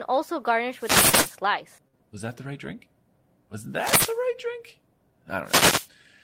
also garnish with the lemon slice. Was that the right drink? Was that the right drink? I don't know.